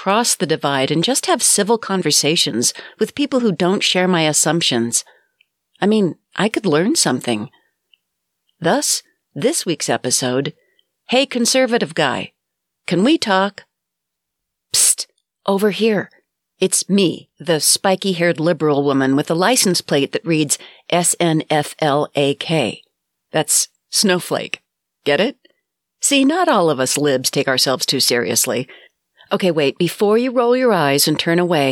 cross the divide and just have civil conversations with people who don't share my assumptions. I mean, I could learn something. Thus, this week's episode Hey, conservative guy, can we talk? Psst, over here. It's me, the spiky haired liberal woman with a license plate that reads SNFLAK. That's Snowflake. Get it? See, not all of us libs take ourselves too seriously. Okay, wait, before you roll your eyes and turn away,